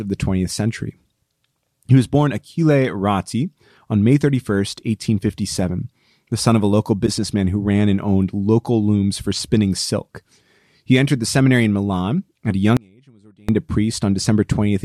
of the 20th century. He was born Achille Ratti on May 31st, 1857, the son of a local businessman who ran and owned local looms for spinning silk. He entered the seminary in Milan at a young ordained a priest on December 20th,